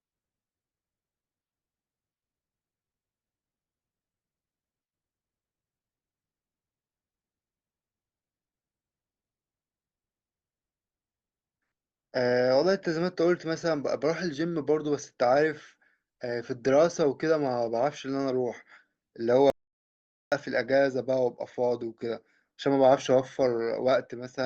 أه والله انت زي ما انت قلت مثلا ب- بروح الجيم برضو بس انت عارف أه في الدراسة وكده ما بعرفش ان انا اروح اللي هو بقى في الاجازة بقى وابقى فاضي وكده عشان ما بعرفش اوفر وقت